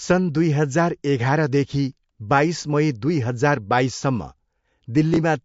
सन् दुई हजार एघारदेखि बाइस मई दुई हजार बाइससम्म दिल्लीमा